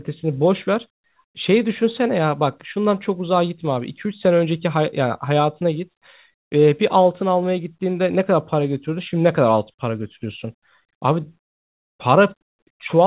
kalitesini boş ver. Şeyi düşünsene ya bak şundan çok uzağa gitme abi. iki üç sene önceki hay- yani hayatına git. E, bir altın almaya gittiğinde ne kadar para götürdü? Şimdi ne kadar altın para götürüyorsun? Abi para çuvalla